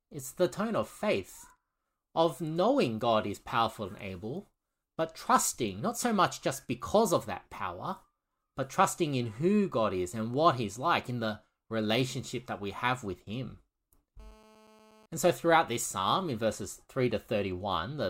It's the tone of faith, of knowing God is powerful and able, but trusting, not so much just because of that power, but trusting in who God is and what He's like in the relationship that we have with Him. And so throughout this psalm, in verses 3 to 31, the,